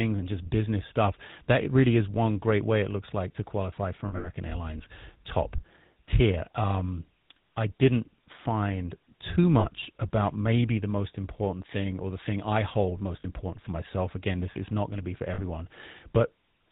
and just business stuff, that really is one great way it looks like to qualify for American Airlines top tier. Um, I didn't find too much about maybe the most important thing or the thing I hold most important for myself. Again, this is not going to be for everyone, but